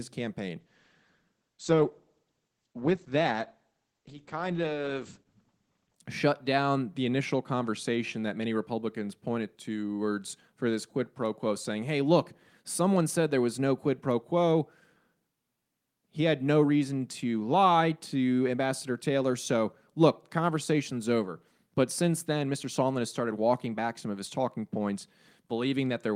campaign. So, with that, he kind of shut down the initial conversation that many Republicans pointed towards for this quid pro quo, saying, hey, look, someone said there was no quid pro quo he had no reason to lie to Ambassador Taylor. So, look, conversation's over. But since then, Mr. Sondland has started walking back some of his talking points, believing that there